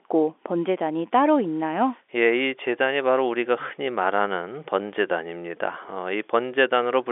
있고 번재단이 따로 있나요? 예, 이 재단이 바로 우리가 흔히 말하는 번재단입니다 어, 이번재단으로